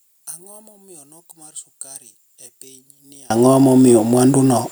Anigo momiyo nok mar sukari epiniy niiye anigo momiyo mwanidu no